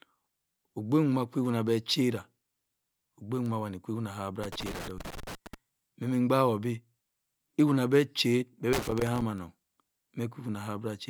okpei. wuma chuwe ikpe chereh. okpei wuma wanne kwu ma bera a-chireh. mm-benbe mbaak goi bi mbe mma chi bebeh pi akama anongh. meh ku kwuna ku mma bera achera